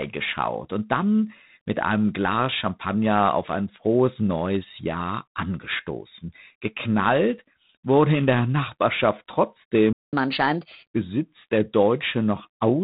geschaut und dann mit einem Glas Champagner auf ein frohes neues Jahr angestoßen. Geknallt wurde in der Nachbarschaft trotzdem anscheinend Besitz der Deutsche noch